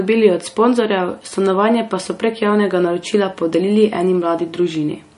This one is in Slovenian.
dobili od sponzorjev, stanovanje pa so prek javnega naročila podelili eni mladi družini.